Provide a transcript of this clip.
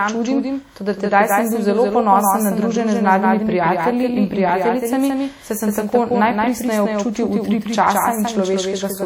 sam čudim, toda tedaj sem bil zelo ponosen na druženje z mladimi prijatelji in prijateljicami, saj sem tako najpristneje občutil utrip časa in človeškega